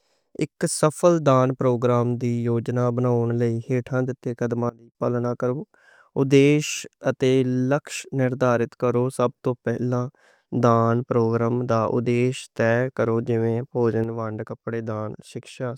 ہے۔ سفل دان پروگرام دی یوجنا بناؤنا لئی ہیٹھاں جتے قدمان دی پالنا کرو۔ ادیش اتے لکش نردھارت کرو سب توں پہلاں؛ دان پروگرام دا ادیش تے کرو جیویں بھوجن، وانڈ، کپڑے، دان، شکشا،